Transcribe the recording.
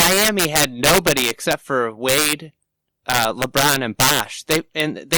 Miami had nobody except for Wade, uh, LeBron and Bosh. They and they